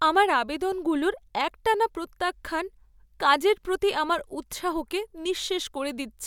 আমার আবেদনগুলোর একটানা প্রত্যাখ্যান কাজের প্রতি আমার উৎসাহকে নিঃশেষ করে দিচ্ছে।